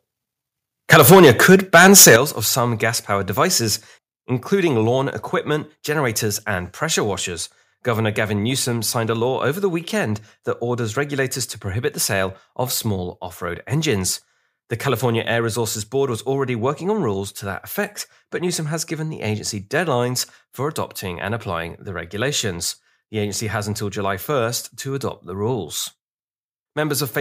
California could ban sales of some gas powered devices, including lawn equipment, generators, and pressure washers. Governor Gavin Newsom signed a law over the weekend that orders regulators to prohibit the sale of small off road engines. The California Air Resources Board was already working on rules to that effect, but Newsom has given the agency deadlines for adopting and applying the regulations. The agency has until July 1st to adopt the rules. Members of